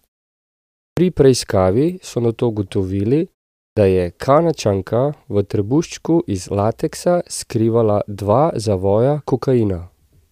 Pri preiskavi so nato ugotovili, da je Kanadčanka v trebuščku iz lateksa skrivala dva zavoja kokaina.